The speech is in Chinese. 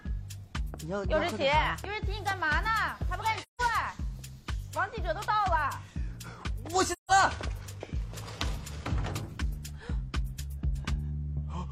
尤志奇，尤志奇，你干嘛呢？还不赶紧来！王记者都到了，我洗了。